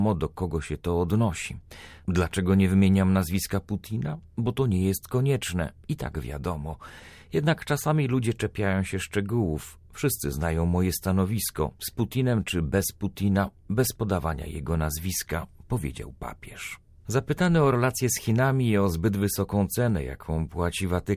do kogo się to odnosi. Dlaczego nie wymieniam nazwiska Putina? Bo to nie jest konieczne, i tak wiadomo. Jednak czasami ludzie czepiają się szczegółów. Wszyscy znają moje stanowisko, z Putinem czy bez Putina, bez podawania jego nazwiska, powiedział papież. Zapytany o relacje z Chinami i o zbyt wysoką cenę, jaką płaci Watykan,